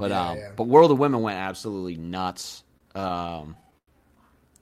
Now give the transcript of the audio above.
but yeah, um, yeah. but World of Women went absolutely nuts. Um,